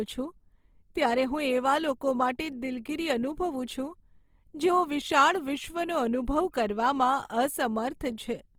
છું, ત્યારે હું એવા લોકો માટે દિલગીરી અનુભવું છું જેઓ વિશાળ વિશ્વનો અનુભવ કરવામાં અસમર્થ છે.